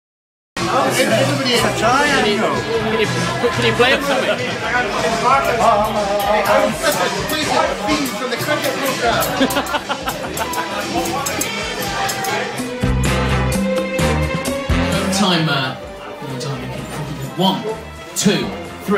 Can you, play for me? from the cricket Timer. Uh, one, two,